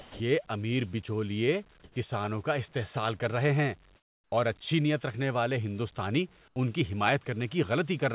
یہ امیر بچولیے کسانوں کا استحصال کر رہے ہیں اور اچھی نیت رکھنے والے ہندوستانی ان کی حمایت کرنے کی غلطی کر